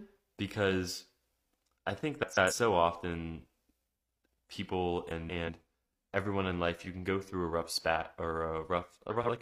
because I think that so often people and everyone in life you can go through a rough spat or a rough like a rough